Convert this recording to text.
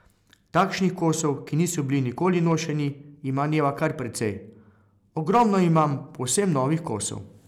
Takšnih kosov, ki niso bili nikoli nošeni, ima Neva kar precej: "Ogromno imam povsem novih kosov.